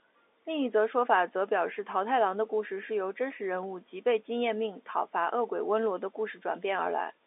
另一则说法则表示桃太郎的故事是由真实人物吉备津彦命讨伐恶鬼温罗的故事转变而来。